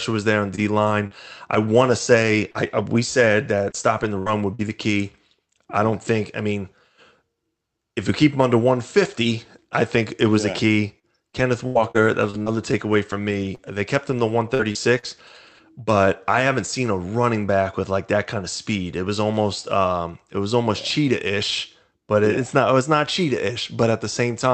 was there on D line. I want to say I, we said that stopping the run would be the key. I don't think. I mean, if you keep them under 150, I think it was yeah. a key. Kenneth Walker, that was another takeaway from me. They kept him to 136, but I haven't seen a running back with like that kind of speed. It was almost, um, it was almost cheetah ish but it, yeah. it's not it's not cheetah-ish. But at the same